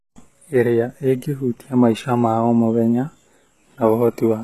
ĩrĩa ĩngĩhutia maica ma o mũthenya na ũhoti wa